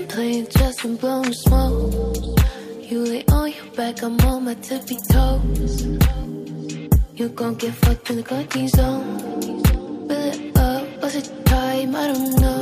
and playing, just and blowing smoke. You lay on your back, I'm on my tippy toes. You gon' get fucked in the cooking zone. Fill it up, what's the time? I don't know.